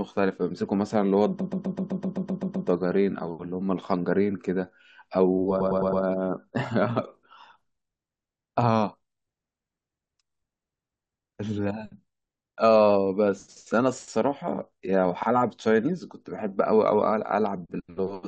مختلفة بيمسكوا مثلا اللي هو الضجرين أو اللي هم الخنجرين كده أو آه آه، اه بس انا الصراحه يعني لو هلعب تشاينيز كنت بحب قوي قوي العب اللي هو